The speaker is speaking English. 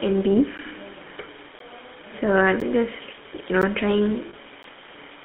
and beef so I'm just you know trying